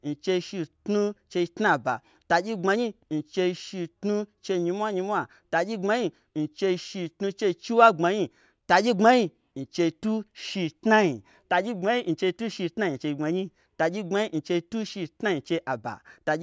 n chei shitnu chei tnaba. Tagyi gbmanyi n chei shitnu chei nyimwanyimwa, tagyi gbmanyi n chei shitnu cheichiwagbmanyi. Tagyi gbmanyi n chei tu shitnai. Tagyi gbmanyi n chei tu shitnai chei gbmanyi. Tagyi gbmanyi n chei tu shitnai chei aba. Tagyi